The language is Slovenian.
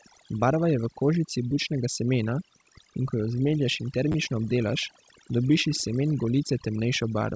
Barva je v kožici bučnega semena, in ko jo zmelješ in termično obdelaš, dobiš iz semen golice temnejšo barvo.